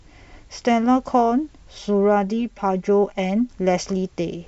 Stella Kon Suradi Parjo and Leslie Tay